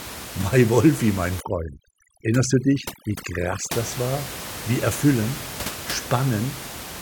Mai Wolfi, mein Freund. Erinnerst du dich, wie krass das war? Wie erfüllend, spannend,